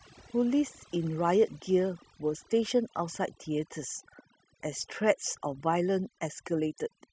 police in riot gear were stationed outside theatres as threats of violence escalated